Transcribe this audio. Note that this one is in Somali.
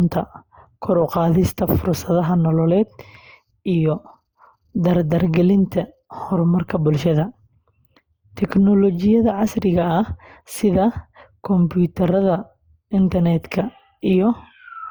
kor u qaadista fursadaha nololeed, iyo dardargelinta horumarka bulshada. Teknoolajiyadda casriga ah sida kumbuyuutarrada, internet-ka, iyo